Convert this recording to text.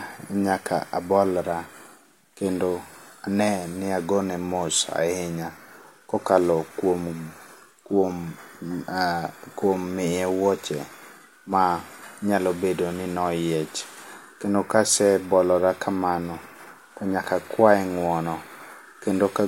nyaka abolra, kendo ne ni agone mos ahinya kokalo kuom kuom, ah, kuom miye wuoche ma nyalo bedo ni noyiech. Kendo kasebolora kamano to nyaka akwaye ng'uono kendo